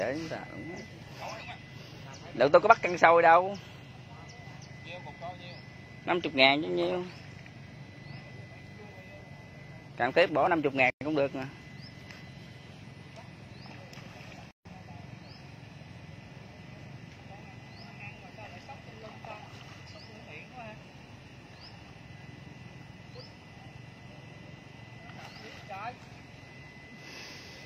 ơi liệu tôi có bắt căn sâu đâu 50 ngàn chứ nhiêu cần thiết bỏ 50 ngàn cũng được mà